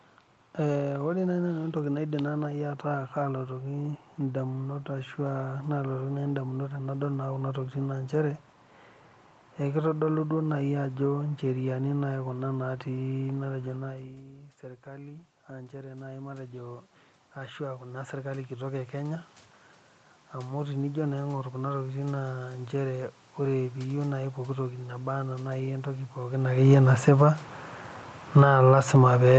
Ore naaji nanu entoki naidim ataa kalotoki ndamunot ashua nalotu naaji ndamunot tenol ena naa nchere, ekitodolu naaji ajo ncheriani kuna matejo natii naaji sirkali ,ashua kuna sirkali kitok ekenya, amu tinijo naa aingor kuna tokiting naa nchere ijo pookitoki akeyie naba naaji ena entoki naasipa naa lasima pee